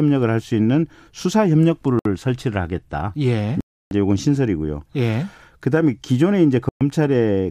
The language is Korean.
협력을 할 수 있는 수사 협력부를 설치를 하겠다. 예. 이제 요건 신설이고요. 예. 그다음에 기존에 이제 검찰의